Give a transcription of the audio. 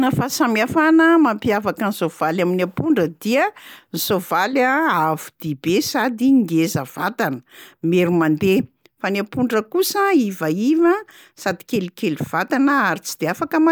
fahasamihafana mampiavaka ny soavaly amin'ny ampondra dia ny soavaly a avo dia be sady ngeza vatana, miery mandeha; fa ny ampondra kosa ivaiva sady kelikely vatana ary tsy de afaka